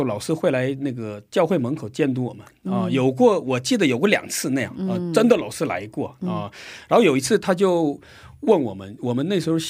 候，老师会来那个教会门口监督我们啊。有过，我记得有过两次那样啊，真的老师来过啊。然后有一次，他就问我们，我们那时候